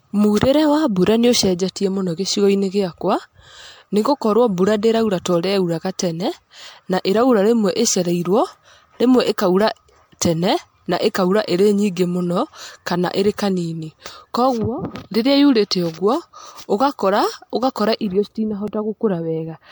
Muurĩre wa mbura nĩ ũcenjetie mũno gĩcigo-inĩ gĩakwa, nĩ gũkorwo mbura ndĩraura ta ũrĩa yauraga tene. Na ĩraura rĩmwe ĩcereirwo, rĩmwe ĩkaura tene na ĩkaura ĩrĩ nyingĩ mũno kana ĩrĩ kanini. Koguo rĩrĩa yurĩte ũguo ũgakora ũgakorai rio citinahota gũkũra wega.